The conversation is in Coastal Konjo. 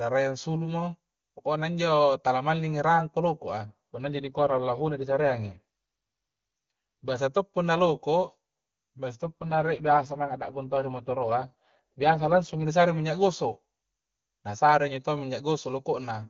re'reya sulu mo, poko'na injo tala mallingi' rangko' loko'a, punna injo di kua' raung' lahuna disareangi' biasa to punna na loko' biasa to' punna re' biasa mangang' da'bung ri motoroa', biasa langsung ni disare' minya' gosok na sare'i injo to' minya' gosok loko' na